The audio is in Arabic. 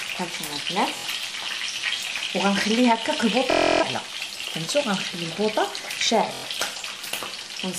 فهمتوا البنات وغنخلي هكا البوطه شاعله فهمتوا غنخلي البوطه شاعله ونسد